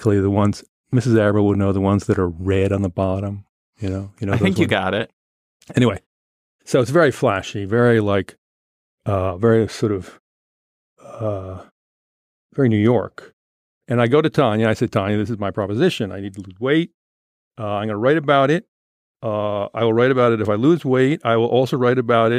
The ones Mrs. Arbour would know the ones that are red on the bottom. You know, you know. I think ones. you got it. Anyway, so it's very flashy, very like, uh, very sort of, uh, very New York. And I go to Tanya. I said, Tanya, this is my proposition. I need to lose weight. Uh, I'm going to write about it. Uh, I will write about it if I lose weight. I will also write about it